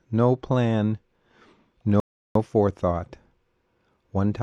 No plan, no forethought. One